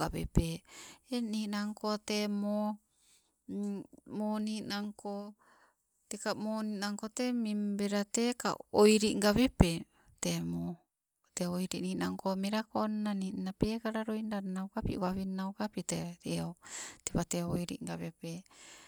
gawepe. Eng ninanko tee moo ninanko teka moo nnanko tee minbela teka konna, ninna pekalaloida, annauka api, wamin nauka api, tee eu. Tewa tee oili gawepe.